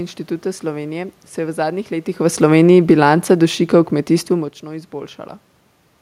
inštituta Slovenije se je v zadnjih letih v Sloveniji bilanca dušika v kmetijstvu močno izboljšala.